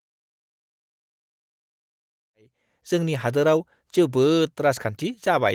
हान्जा बानायनायाव गोसो होनो थाखाय जोंनि हादोराव जोबोद राजखान्थि जाबाय